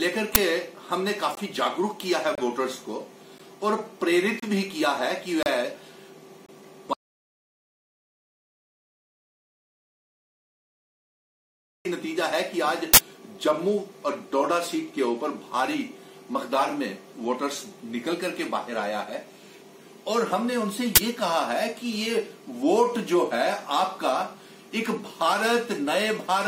लेकर के हमने काफी जागरूक किया है वोटर्स को और प्रेरित भी किया है कि वह ये नतीजा है कि आज जम्मू और डोडा सीट के ऊपर भारी मकदार में वोटर्स निकल करके बाहर आया है और हमने उनसे ये कहा है कि ये वोट जो है आपका एक भारत नए